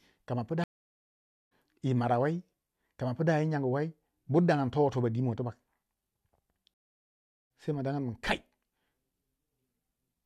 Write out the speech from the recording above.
kama pda yi mara wei, kama pda yi nyang wei bur daganni to wo ba di mo tibak, sai ma danga kin kai